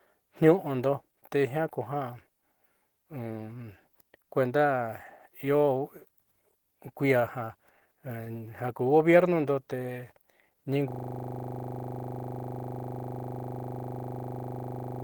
niundo te jian kuan kuenda ihó jan, jan akuu gobierno ndoté ninguita